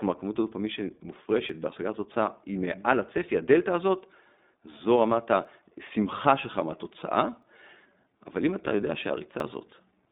כלומר כמות הדופמין שמופרשת בהשגת התוצאה היא מעל הצפי, הדלתא הזאת, זו רמת השמחה שלך מהתוצאה. אבל אם אתה יודע שהריצה הזאת